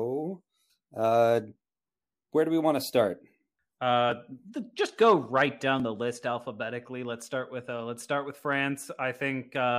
Uh, where do we want to start? Uh, the, just go right down the list alphabetically. Let's start with uh, let's start with France. I think